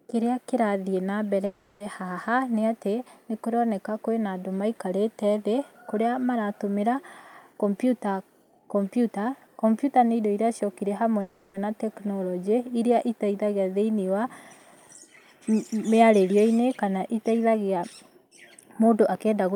Kĩrĩa kĩrathiĩ na mbere haha, nĩ atĩ, nĩ kũroneka kwĩna andũ maikarĩte thĩ, kũrĩa maratũmĩra kompiuta, kompiuta. Kompiuta nĩ indo irĩa ciokire hamwe na tekinoronjĩ, irĩa iteithagia thĩiniĩ wa mĩarĩrie-inĩ, kana iteithagia mũndũ akĩenda